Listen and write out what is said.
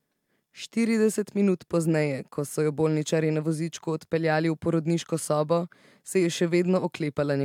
Štirideset minut pozneje, ko so jo bolničarji na vozičku odpeljali v porodniško sobo, se je še vedno oklepala